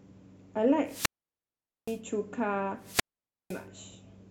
I like Chuka much